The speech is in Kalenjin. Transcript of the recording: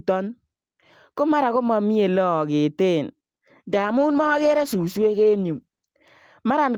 ko mara ko mara komamii ole aketeen ndamuun magere susweek en yuu maran